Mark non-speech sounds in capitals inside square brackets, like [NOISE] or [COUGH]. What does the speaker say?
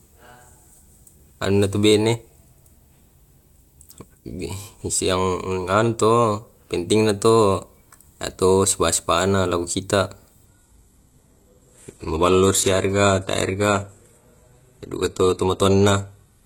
anu te bene. [HESITATION] Siang anu to penting na to sipa sipana lao dikita maballo siarega, teariga ya duka to tomatoanna